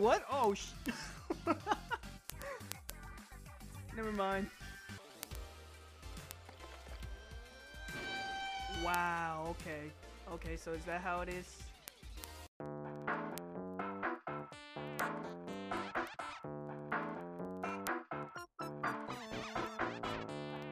what? Oh, sh Never mind. Wow, okay. Okay, so is that how it is?